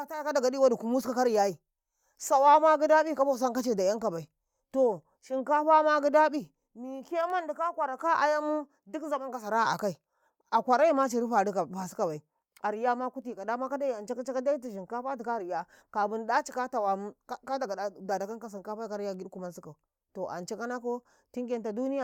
buqata ka dagaɗi wadi kumusika kariyayi, sawama giɗabi kabo sankace da 'yankabai to shinkafama giɗaƃi, mike mandi ka kwaraka ayannu duk zabanka sara a akai qwaraima ciri fasikabai, a riyama kuti ka dama ka daye ance kiceka daitu shinkafatika a riya kafin ɗaci ka tawan ka ka dagaɗa da da kanka shinkafai ka riya giɗ kuman sikau to ance kanako fingenta duniya